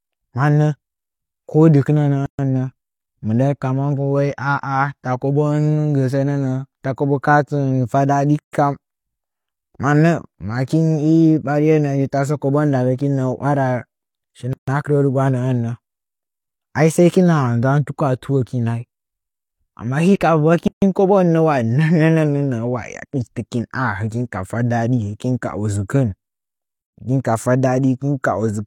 mannɚ ko dɨkɨnɚɚ nɚ mɨndɚn ka monkɨn aa ta kobongɚn gɚ sɚ nɚ ta kobo mɨkaatin ka fa ɗaɗɨ kam mannɚ makin i ɓariyenɚ’ɚ tadɨ kobo ndagɚ kin i nɚ'ɚ 'wara shin akɨrɚ rɨgwa nɚ'ɚn nɚ ai sai kɨna nzon tuku a tuwokin ai amma hika yɚkinɚ kobon nɚ waiy nɚnɚnɚ waiy hɨya ustikin kafa daɗi hɨkin ka udzɨkin